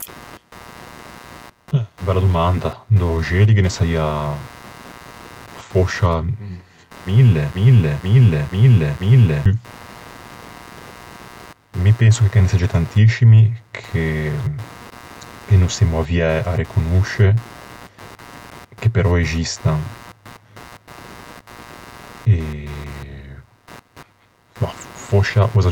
Eh, bella domanda. D'öxelli ghe ne saià fòscia mille, Mi penso che ghe ne segge tantiscimi che-che no semmo avviæ à reconosche che però existan. Mah, fòscia ò